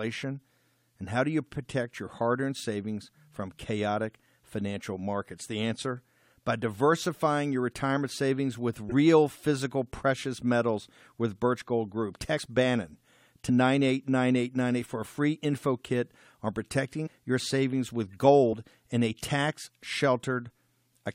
inflation? And how do you protect your hard earned savings from chaotic financial markets? The answer by diversifying your retirement savings with real physical precious metals with Birch Gold Group. Text Bannon to 989898 for a free info kit on protecting your savings with gold in a tax sheltered